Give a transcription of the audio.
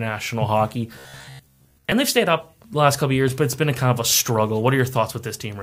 international hockey. And they've stayed up the last couple years, but it's been a kind of a struggle. What are your thoughts with this team